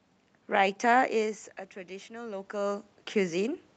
Raita is a traditional local cuisine